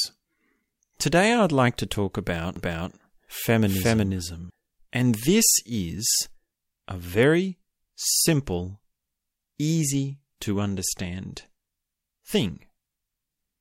Today I'd like to talk about feminism. And this is a very simple, easy to understand thing.